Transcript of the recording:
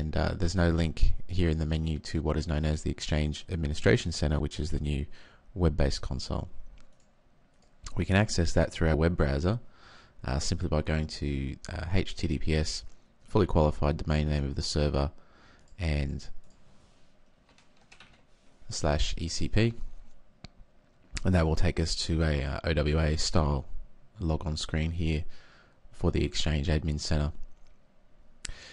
and uh, there's no link here in the menu to what is known as the Exchange Administration Center, which is the new web-based console. We can access that through our web browser uh, simply by going to uh, https fully qualified domain name of the server and slash ECP and that will take us to a uh, OWA style logon screen here for the Exchange Admin Center.